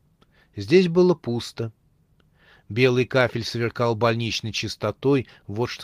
Здесь было пусто. Белый кафель сверкал больничной чистотой, вот что